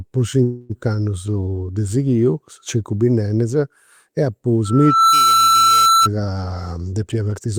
po cinc'annus de sighiu, cincu binnennas, e apu smitiu candu, u' 'orta ca depia partiri